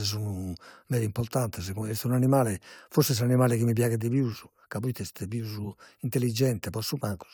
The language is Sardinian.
sun pro me meda importantes poi est un'animale, forsis est s'animale chi mi piaghet de pius, ca proite est pius intelligente, pro su mancus,